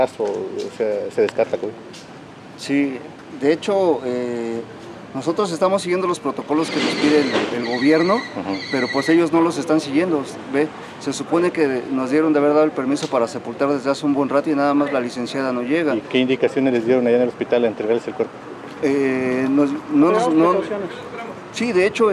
caso, se, descarta COVID. Sí, de hecho, eh, nosotros estamos siguiendo los protocolos que nos pide el, gobierno, pero pues ellos no los están siguiendo. ¿ve? Se supone que nos dieron de haber dado el permiso para sepultar desde hace un buen rato y nada más la licenciada no llega. ¿Y qué indicaciones les dieron allá en el hospital a entregarles el cuerpo? Eh, no, nos, no, sí, de hecho,